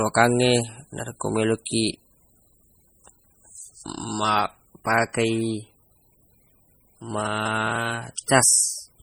colokangnge narekko meloq kiq ma pakei ma cas